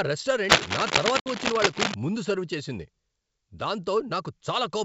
restaurant నా తర్వాత వచ్చిన వాళ్ళకు ముందు సర్వ్ చేసింది, దాంతో నాకు చాలా